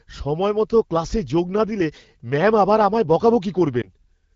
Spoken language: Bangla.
সময়মত ক্লাসে যোগ না দিলে ম্যাম আবার আমায় বকাবকি করবেন।